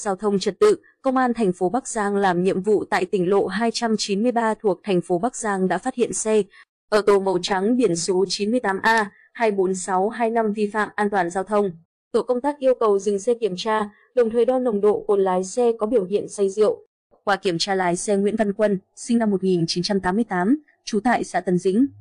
giao thông trật tự, công an thành phố Bắc Giang làm nhiệm vụ tại tỉnh lộ 293 thuộc thành phố Bắc Giang đã phát hiện xe ở tô màu trắng biển số 98A 24625 vi phạm an toàn giao thông tổ công tác yêu cầu dừng xe kiểm tra, đồng thời đo nồng độ cồn lái xe có biểu hiện say rượu. Qua kiểm tra lái xe Nguyễn Văn Quân, sinh năm 1988, trú tại xã Tân Dĩnh.